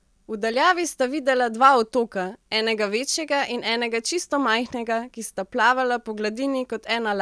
V daljavi sta videla dva otoka, enega večjega in enega čisto majhnega, ki sta plavala po gladini kot ena